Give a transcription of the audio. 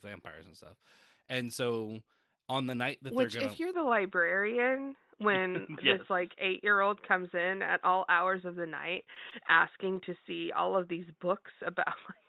vampires and stuff. And so on the night that Which, they're going if you're the librarian when yes. this like eight year old comes in at all hours of the night asking to see all of these books about like what